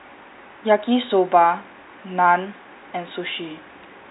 Yaki Soba Naan and Sushi